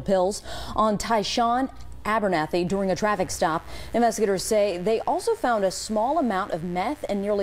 pills on Taishun Abernathy during a traffic stop. Investigators say they also found a small amount of meth and nearly